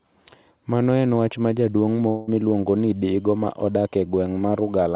Mano en wach ma jaduong' miluongo ni Digo ma odak e gweng' mar Ugala